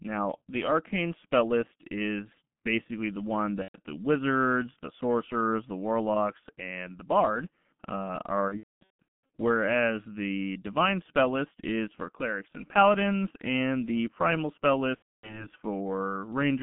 Now, the Arcane Spell List is basically the one that the wizards, the sorcerers, the warlocks, and the bard uh, are using whereas the divine spell list is for clerics and paladins, and the primal spell list for rangers